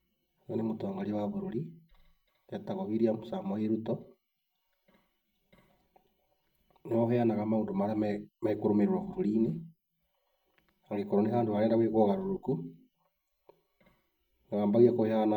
Ũyũ nĩ mũtongoria wa bũrũri, etagwo William Samoei Ruto. Nĩwe ũheanaga maũndũ marĩa mekũrũmĩrĩrwo bũrũri-inĩ. Hangĩkorwo nĩ handũ harendwo gwĩkwo ũgarũrũku, no ambie kũheana